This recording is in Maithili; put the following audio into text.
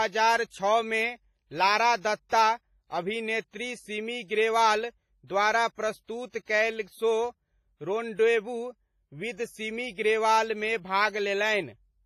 हजार छओमे लारा दत्ता, अभिनेत्री सिमी ग्रेवाल द्वारा प्रस्तुत कयल show 'rendezvous with Simi Grewal' मे भाग लेलनि।